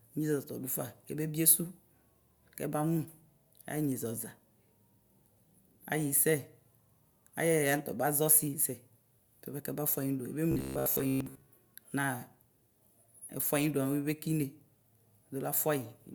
ɔza, ayisɛ ayɛya nʋtɔba zɛ ɔsisɛ bʋapɛ keba fʋayi nʋdʋnaɣa ɛfʋayi nʋ dʋ amɛ ɔbebe ki ʋne, edɔla fʋayi